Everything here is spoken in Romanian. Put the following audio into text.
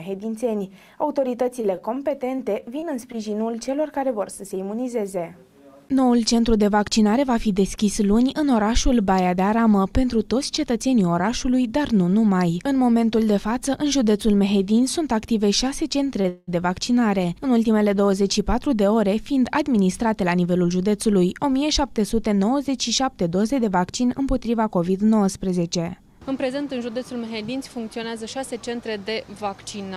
mehedințeni, autoritățile competente vin în sprijinul celor care vor să se imunizeze. Noul centru de vaccinare va fi deschis luni în orașul Baia de Aramă pentru toți cetățenii orașului, dar nu numai. În momentul de față, în județul Mehedin sunt active șase centre de vaccinare, în ultimele 24 de ore fiind administrate la nivelul județului 1797 doze de vaccin împotriva COVID-19. În prezent, în județul Mehedinți funcționează șase centre de vaccinare.